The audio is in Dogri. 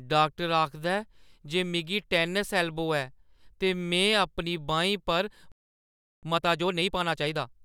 डाक्टर आखदा ऐ जे मिगी टेनिस एल्बो ऐ ते में अपनी बाहीं पर मता जोर नेईं पाना चाहिदा।